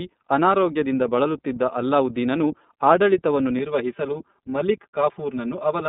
ಅನಾರೋಗ್ಯದಿಂದ ಬಳಲುತ್ತಿದ್ದ ಅಲ್ಲಾವುದ್ದೀನನು, ಆಡಳಿತವನ್ನು ನಿರ್ವಹಿಸಲು ಮಲಿಕ್ ಕಾಫೂರ್ನನ್ನು